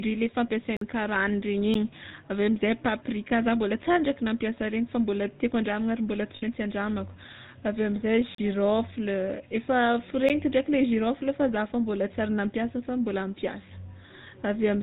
le fampiasan'ny karana regny, aveo amizay paprika za mbola tsy ary indraiky nampiasa regny fa tiàko andramana ary mbola tsy maintsy andramako, aveo amizay girofle efa firegniko ndraiky le girofle fa zah fô mbola tsy ary nampiasa fa mbola ampiasa aveo